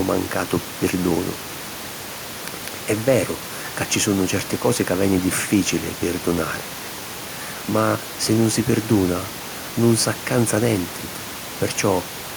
mancatu pirdunu. È veru ca ci sunnu certi cosi ca veni dìfficili pirdunari, ma si nun si pirduna nun s'accanza nenti perciò